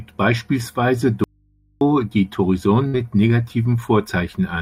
gibt beispielsweise do Carmo die Torsion mit negativem Vorzeichen an.